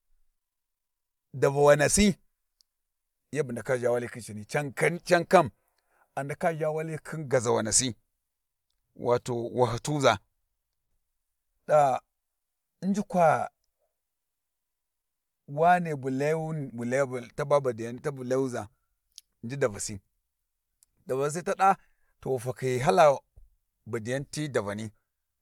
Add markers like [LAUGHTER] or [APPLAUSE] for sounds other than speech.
Davuwanasi yabu ndaka ʒha wali khin cani, can kan a ndaka ʒha wali khin gaʒawanasi watau wahyituʒa ɗa u'njukwa wane [UNINTELLIGIBLE] ta bu layuʒa inji davasi, Davasi sai ta ɗa to ghi fakhi ghi hala badiyan ti davani,